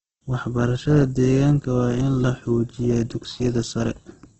Waxbarashada deegaanka waa in lagu xoojiyo dugsiyada sare.